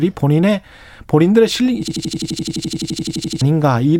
본인의, 본인들의 아닌가,